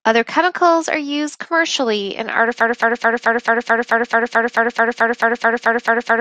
Other chemicals are used commercially in artificially